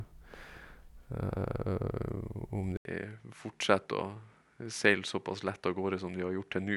Om de fortsetter å seile såpass lett avgårde som de har gjort til nu,